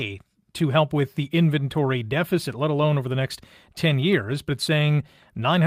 to help with the inventory deficit, let alone over the next 10 years. But saying